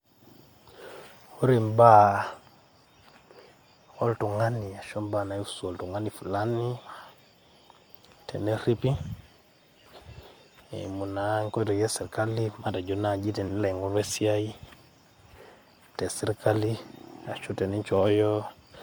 ore imbaa oltung'ani ashu imbaa naiusu oltung'ani fulani tenerripi eimu naa inkoitoi esirkali matejo naaji tenilo aing'oru esiai tesirkali ashu teninchooyo